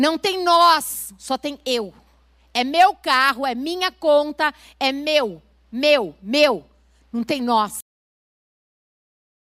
Não tem nós, só tem eu. É meu carro, é minha conta, é meu, meu, meu. Não tem nós.